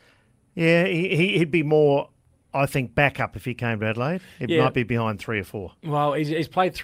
yeah, he, he'd be more I think backup. if he came to Adelaide. It yeah. might be behind three or four. Well, he's, he's, played